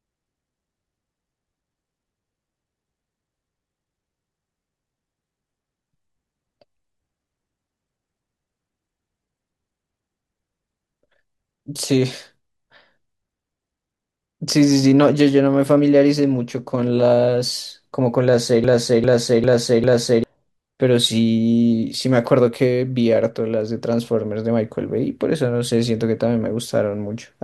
Sí, sí, sí, sí, no, yo, yo no me familiaricé mucho con las, como con las series pero sí, sí me acuerdo que vi harto las de Transformers de Michael Bay, y por eso no sé, siento que también me gustaron mucho.